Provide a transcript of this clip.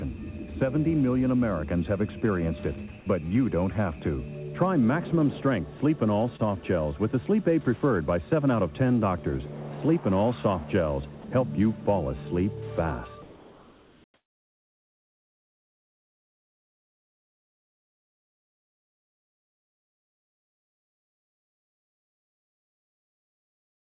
70 million Americans have experienced it, but you don't have to. Try maximum strength Sleepinal soft gels with the sleep aid preferred by 7 out of 10 doctors. Sleepinal soft gels help you fall asleep fast.